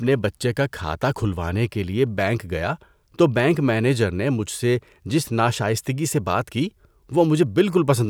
اپنے بچے کا کھاتہ کھلوانے کے لیے بینک گیا تو بینک مینیجر نے مجھ سے جس ناشائستگی سے بات کی وہ مجھے بالکل پسند